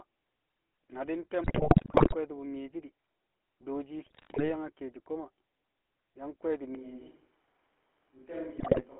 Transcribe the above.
Na di̱ ntẹm fu̱ ka nkwe̱e̱ti̱ bu̱ mmiyeshi di̱, dooshi yang yang keẹshi̱ koma, yang kwe̱e̱ti̱ miyeshi, nte̱m keẹshi̱ to̱k